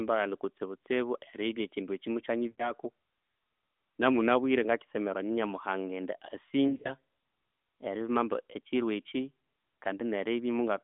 ekyembaghani kutsibutsibu eribya ekyindu ekyi imukyanyibwaku, namunabwire ngakyitsemere iya nyamuhanga indi asinja eribya imwamba ekyiro ekyi, kandi neribya